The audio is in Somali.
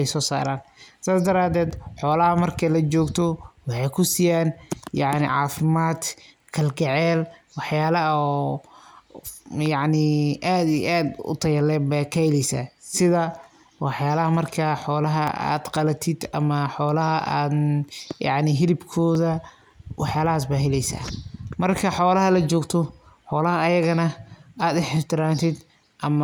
noqtan sidhas dareed xoolaha marki lajogto waxay kusiyan kaljecel sidha aad kalatid yacni sidha hilibka, marka adhigana lajogtid waina